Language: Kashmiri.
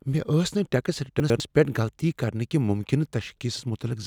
مےٚ ٲس نہٕ ٹیکس ریٹرنس پؠٹھ غلطی کرنہٕ کہ ممکنہٕ تشخیصس متعلق